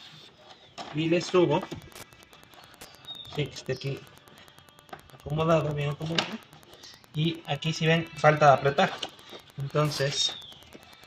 y le subo que aquí acomodado bien acomodado y aquí si ven falta de apretar entonces